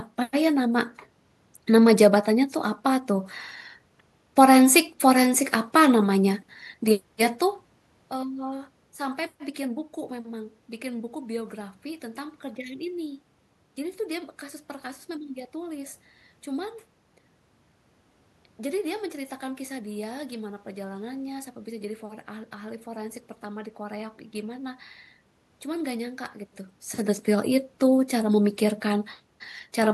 apa ya nama nama jabatannya tuh apa tuh? Forensik forensik apa namanya? Dia, dia tuh eh, sampai bikin buku memang bikin buku biografi tentang pekerjaan ini. Jadi tuh dia kasus per kasus memang dia tulis. Cuman jadi dia menceritakan kisah dia gimana perjalanannya sampai bisa jadi for- ahli ahli forensik pertama di Korea gimana. Cuman gak nyangka gitu, sedetil itu cara memikirkan, cara